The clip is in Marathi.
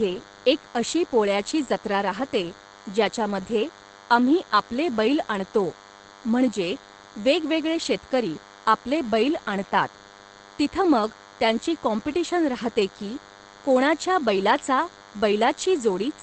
एक अशी पोळ्याची जत्रा राहते ज्याच्यामध्ये आम्ही आपले बैल आणतो म्हणजे वेगवेगळे शेतकरी आपले बैल आणतात तिथं मग त्यांची काॅम्पिटिशन राहते की कोणाच्या बैलाचा बैलाची जोडी